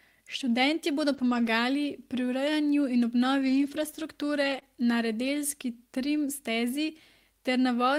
Študentje bodo pomagali pri urejanju in obnovi infrastrukture na radeljski trim stezi ter na